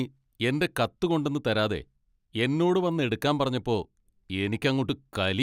എൻ്റെ കത്ത് കൊണ്ടന്ന് തരാതെ എന്നോട് വന്ന് എടുക്കാൻ പറഞ്ഞപ്പോൾ എനിക്കങ്ങോട്ട് കലി